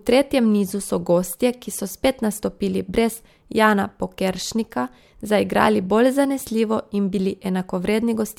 tretjem nizu so gostje, ki so spet nastopili brez Jana Pokeršnika, zaigrali boj zanesljivo in bili enakovredni